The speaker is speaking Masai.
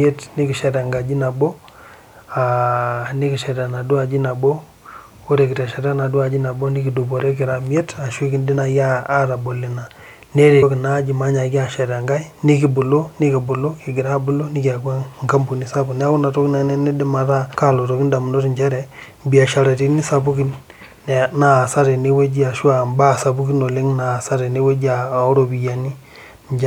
miet nikishet enaduo aji nabo nikiduporie kira miet atabol ina neret kingira ashet enkae nikibuku ambaka nikiaku enkampuni sapuk neaku inatoki nai nalotu ndamunot aa nchere mbiasharani sapukin naasa tenewueji ashu mbaa sapukin naasa tenewueji oropiyiani ninche